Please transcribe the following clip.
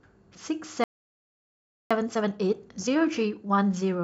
six seven seven eight Zero three one Zero